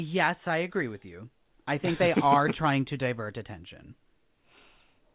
yes, I agree with you. I think they are trying to divert attention.